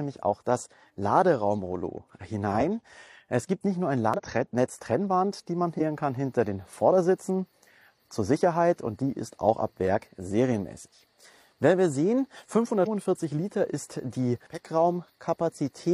nämlich auch das Laderaumrollo hinein. Es gibt nicht nur ein Netztrennwand, die man installieren kann hinter den Vordersitzen zur Sicherheit und die ist auch ab Werk serienmäßig. Werden wir sehen, 545 Liter ist die Packraumkapazität,